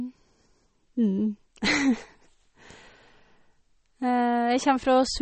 Jeg kjem fra